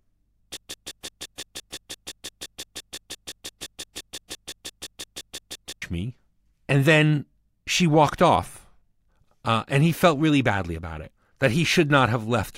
to me." And then she walked off, uh, and he felt really badly about it that he should not have left